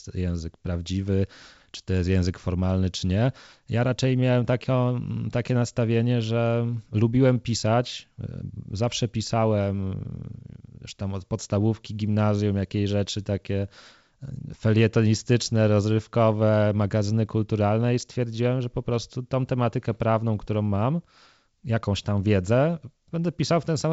język prawdziwy, czy to jest język formalny, czy nie. Ja raczej miałem takie, takie nastawienie, że lubiłem pisać, zawsze pisałem, już tam od podstawówki, gimnazjum, jakieś rzeczy takie felietonistyczne, rozrywkowe, magazyny kulturalne i stwierdziłem, że po prostu tą tematykę prawną, którą mam, jakąś tam wiedzę, będę pisał w ten sam